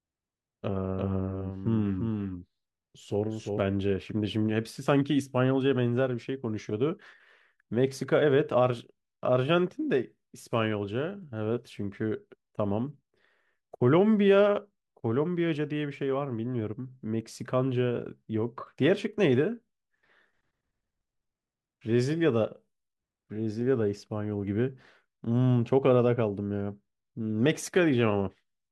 Am, hmm. Zor bence. Şimdi şimdi hepsi sanki İspanyolca'ya benzer bir şey konuşuyordu. Meksika evet, Ar Arjantin de İspanyolca. Evet çünkü tamam. Kolombiya Kolombiyaca diye bir şey var mı bilmiyorum. Meksikanca yok. Diğer şık neydi? Brezilya'da Brezilya'da İspanyol gibi. Hmm, çok arada kaldım ya. Hmm, Meksika diyeceğim ama.